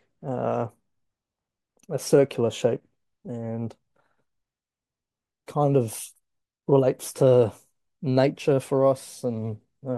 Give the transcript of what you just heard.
uh a circular shape and kind of relates to nature for us and